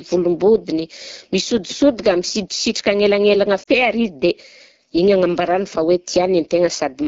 volom-bodiny, misodisodika, misitrisitrika agnelagnelana fe ary izy dia igny agnambarany fa hoe tiany an-tegna sady